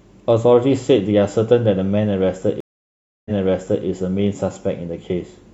authorities said they are certain that the man arrested is a main suspect in the case